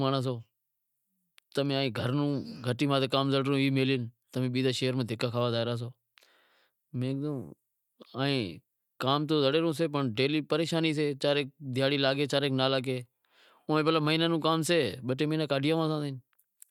سو، تنیں گھر ری گھٹی ماتھے کام زڑی رہیو سے تمیں زائے بئے پاہے دہکا کھائی رہیا شو، میں کہیو کام تو زڑے رہیو سے پر ڈیلی پریشانی سے چا رے دہاڑی لاگے چا رے ناں لاگے، موں بولیو، مہینڑے رو کام سے بہ ٹے مہینا کاڈھی آواںمنیں